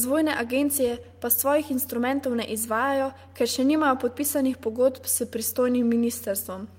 Razvojne agencije pa svojih instrumentov ne izvajajo, ker še nimajo podpisanih pogodb s pristojnim ministrstvom.